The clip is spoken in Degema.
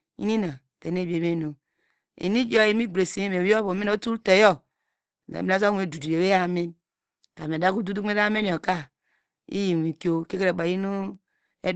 ebiyeme nu, inunu migrese teyo, me blese okonu me dodo eye amin kam edakro dodo mete amin yoka iyi winkio kikrebaw iyenu edu